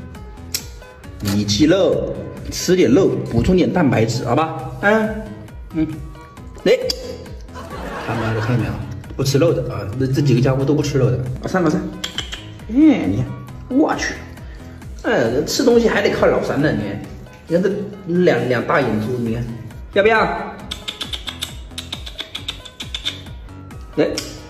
里脊肉，吃点肉，补充点蛋白质，好吧？嗯。嗯，来，他妈的，看见没有？不吃肉的啊！那这几个家伙都不吃肉的。老三，老三，哎，你，我去，哎，吃东西还得靠老三呢。你看，你看这两两大眼珠，你看要不要？来，